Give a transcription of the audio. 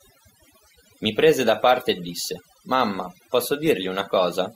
Mi prese da pare e disse: "Mamma, posso dirgli una cosa?".